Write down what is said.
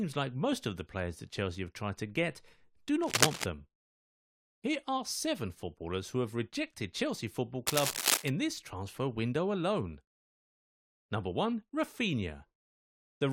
seems like most of the players that Chelsea have tried to get do not want them. Here are seven footballers who have rejected Chelsea Football Club in this transfer window alone. Number 1, Rafinha. The